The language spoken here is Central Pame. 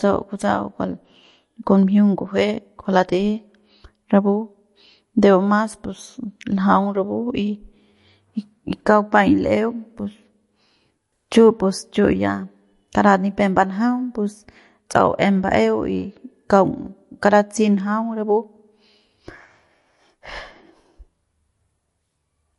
latsa'au kutsa'au con mjiung ngujue kua late rapu pus ndeu mas pus njaung rapu y y kauk paiñ l'eung y chu y pus chu ya karat nipep mbanjaung pus tsa'au em ba'eu y kaung karat si njaung rapu.